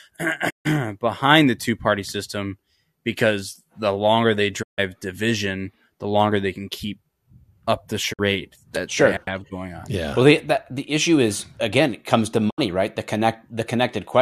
behind the two party system because the longer they drive division the longer they can keep up the charade that sure. they have going on. Yeah. Well, the that, the issue is again it comes to money, right? The connect the connected